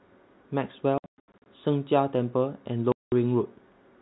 Maxwell Sheng Jia Temple and Ring Road